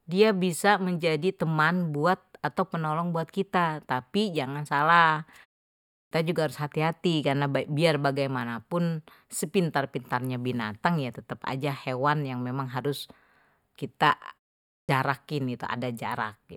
dia bisa menjadi teman buat atau penolong buat kita, tapi jangan salah kita juga harus hati-hati karena biar bagaimanapun sepintar-pintarnya binatang ya tetep aja hewan yang memang harus kita jarakin ada jarak.